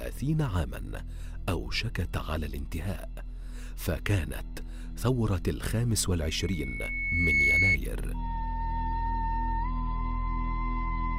ثلاثين عاما أوشكت على الانتهاء فكانت ثورة الخامس والعشرين من يناير